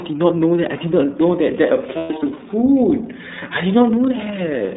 did not know that I did not know that that applies to food I did not know that